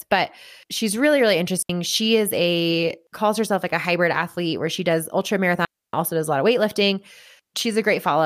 but she's really, really interesting. She is a calls herself like a hybrid athlete where she does ultra marathons also does a lot of weightlifting. She's a great follow